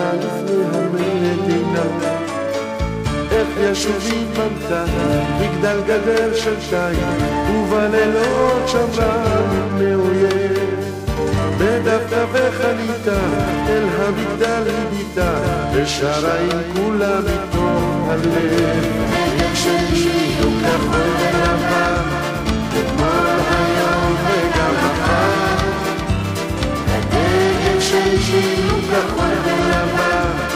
לפני המדינה. ישובים במתנה, מגדל גדר של שיין, ובלילות שמרה מפני אויב. בדפדפך עלית, אל המגדל הביטה, ושרה עם כולם מתוך הלב. הלב שלי כחול ולבן, אתמול היום וגם מחר. הדגל שלי כחול ולבן,